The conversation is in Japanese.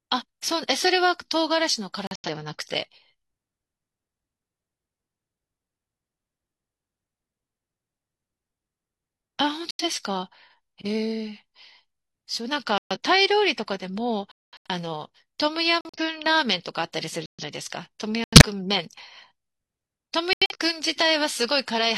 あ、そう、え、それは唐辛子の辛ではなくて。あ、本当ですか。へえ。そう、なんかタイ料理とかでも、あの、トムヤクンラーメンとかあったりするないですか。トムヤクン麺。トムクン自体はすごい辛い